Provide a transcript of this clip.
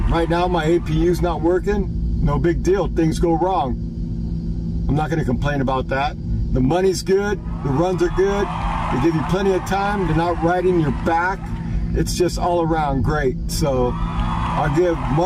Right now, my APU's not working. No big deal. Things go wrong. I'm not going to complain about that. The money's good. The runs are good. They give you plenty of time. They're not riding your back. It's just all around great. So I'll give